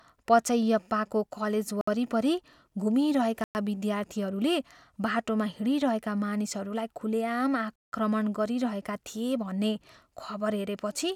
पचैयप्पाको college वरिपरि घुमिरहेका विद्यार्थीहरूले बाटोमा हिँडिरहेका मानिसहरूलाई खुलेआम आक्रमण गरिरहेका थिए भन्ने खबर हेरेपछि